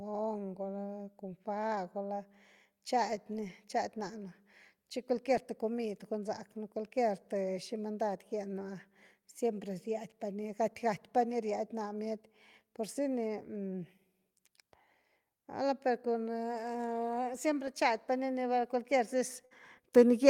jabón gula cun faa, gula chadny chad nanu chi cualquier thy comid gunsaknu, cualquier thy shimandad gyenuaa siempre riadpany gatygatypa ni riady na mietyni, pursi ni a la per cun a-a siempre chadpa niniva cualquier dis thy ni